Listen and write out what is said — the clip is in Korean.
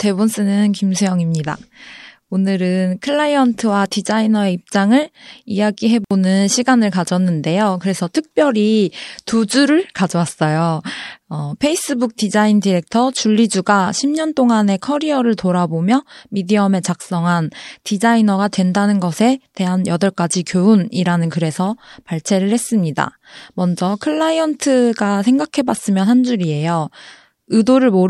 대본 쓰는 김수영입니다. 오늘은 클라이언트와 디자이너의 입장을 이야기해보는 시간을 가졌는데요. 그래서 특별히 두 줄을 가져왔어요. 어, 페이스북 디자인 디렉터 줄리주가 10년 동안의 커리어를 돌아보며 미디엄에 작성한 디자이너가 된다는 것에 대한 8가지 교훈이라는 글에서 발췌를 했습니다. 먼저 클라이언트가 생각해봤으면 한 줄이에요. 의도를